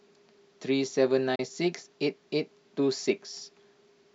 three seven nine six eight eight two six